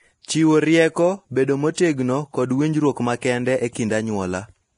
Chiwo rieko, bedo motegno, kod winjruok makende e kind anyuola.